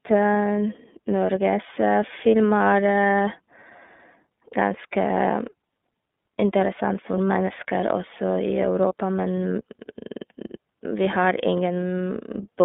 Norges film er ganske interessant for mennesker også i Europa, men vi har ingen